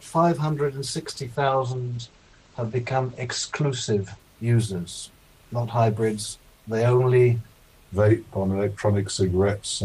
560,000 have become exclusive users, not hybrids. They only vape on electronic cigarettes